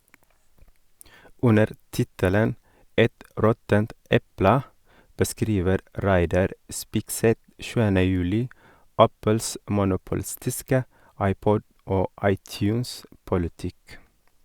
Under tittelen «Et råttent eple» beskriver Reidar Spigseth 7. juli Apples monopolistiske iPod- og iTunes- politikk.